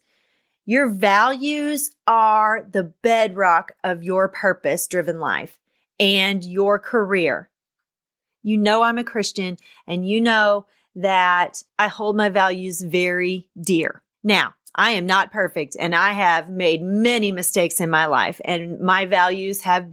Your values are the bedrock of your purpose driven life and your career. You know, I'm a Christian and you know that I hold my values very dear. Now, I am not perfect and I have made many mistakes in my life and my values have